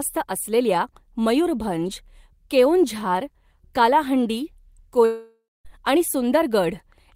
जास्त असलेल्या मयूरभंज, केओंझार, कालाहंडी, आणि सुंदरगढ